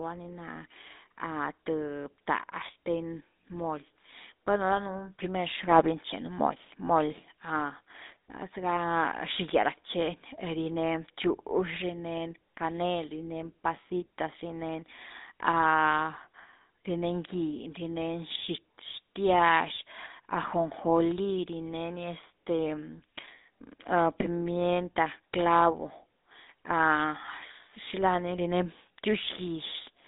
ni na th btá xthwen moli, bueno dadnunu primer xga binche nú moli-moli, zega xigyas rackcheni, rinen btiwx rinen canel, rinen pacitas rinen giny, rinen xity, xtyax, ajonjolí, rineni este pimienta, clavo, xilani rineni btyx gyx,